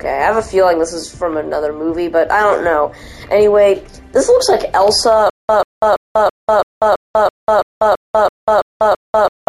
I have a feeling this is from another movie, but I don't know. Anyway, this looks like Elsa